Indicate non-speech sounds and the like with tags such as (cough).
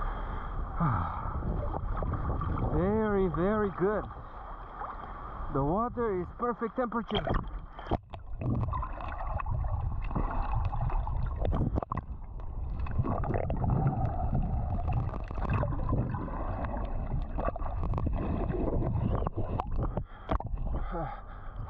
very good. The water is perfect temperature. (sighs) (sighs)